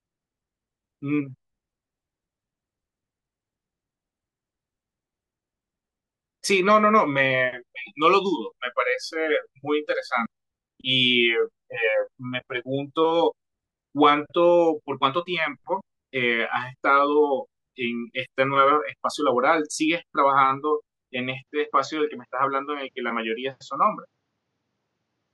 Mm, sí, no, no, no, me, no lo dudo, me parece muy interesante y eh, me pregunto cuánto, por cuánto tiempo eh, has estado en este nuevo espacio laboral, sigues trabajando en este espacio del que me estás hablando en el que la mayoría son hombres.